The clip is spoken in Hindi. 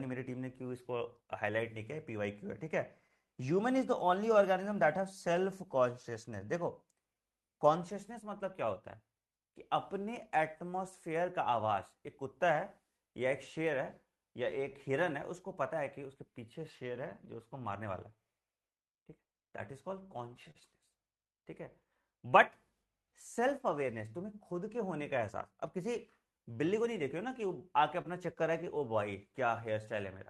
नहीं मेरी टीम ने क्यों इसको हाईलाइट नहीं किया पी वाई क्यू है ठीक है human is the only organism that have self consciousness देखो कॉन्शियसनेस मतलब क्या होता है कि अपने एटमोसफेयर का आवाज़ एक कुत्ता है या एक शेर है या एक हिरन है उसको पता है कि उसके पीछे शेर है जो उसको मारने वाला है दैट इज कॉल्ड कॉन्शियसनेस ठीक है बट सेल्फ अवेयरनेस तुम्हें खुद के होने का एहसास अब किसी बिल्ली को नहीं देखे हो ना कि आके अपना चेक करा कि ओ भाई क्या हेयर स्टाइल है मेरा